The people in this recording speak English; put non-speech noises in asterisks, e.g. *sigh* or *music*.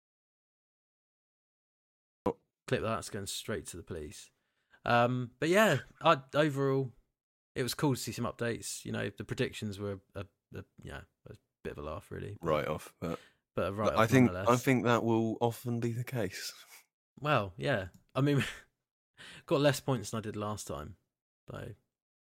out. Clip that's going straight to the police. Um, but yeah, I, overall, it was cool to see some updates. You know, the predictions were a, a yeah a bit of a laugh, really. Right off, but but a I think I think that will often be the case. Well, yeah. I mean, *laughs* got less points than I did last time, so